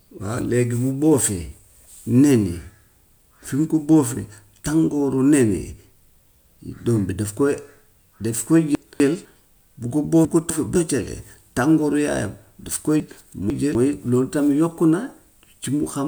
Waa léegi bu bóofee bu nenee fi mu ko bóofee tàngooru nen yi doom bi daf koy daf koy jël, bu ko bóofee bu ko tocalee tàngooru yaayam daf koy jël muy loolu tam yokku na ci mu xam